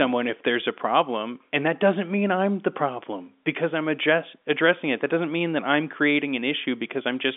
someone if there's a problem. And that doesn't mean I'm the problem because I'm address- addressing it. That doesn't mean that I'm creating an issue because I'm just